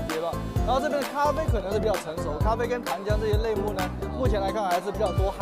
阶段。然后这边的咖啡可能是比较成熟，咖啡跟糖浆这些类目呢，目前来看还是比较多海